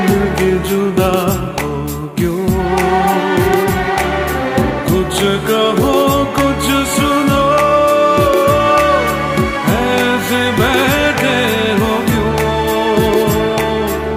के जुदा हो क्यों कुछ कहो कुछ सुनो ऐसे बैठे हो क्यों